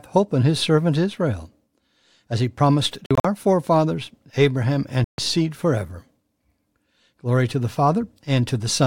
holpen in his servant Israel, as he promised to our forefathers, Abraham and his seed forever. Glory to the Father, and to the